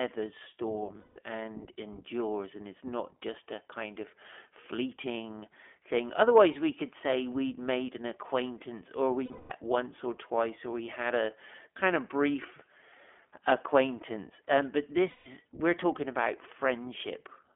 weathers storms and endures and it's not just a kind of fleeting thing otherwise we could say we'd made an acquaintance or we met once or twice or we had a kind of brief acquaintance. Um, but this is, we're talking about friendship